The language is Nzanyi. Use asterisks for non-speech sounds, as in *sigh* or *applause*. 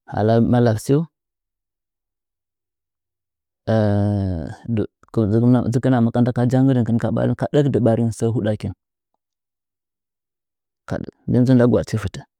hala malasiu *hesitation* dzɨkɨ a makaranta ka ɗɚkdɨ barin sɚ huɗkɨn miye nji nda gwaɗchi fɨtɚ